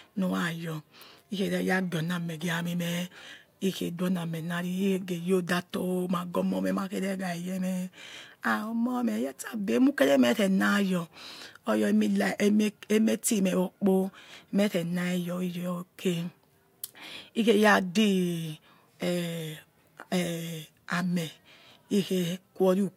nurayor ikhemgi oniame gia amime ikheduioni anunari ikhegeyi odator magi omome ma khere ghaye meh ha omomeh abbey yetse emukere mere na yor emi like eme emeti mewokpo merenai yor iyor ok ikheya di eh eh ame ikhequori